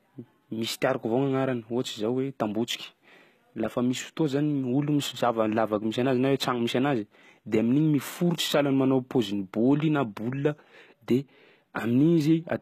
misy tiaroko avao gny agnarany, ohatsy izao hoe: tambotsiky. Lafa misy fotoa zany gny olo mis- misava lavaky misy anazy na hoe tragno misy anazy, de amin'igny miforitry sahalan'ny manao paozin'ny bôly na boule, de amin'iny izy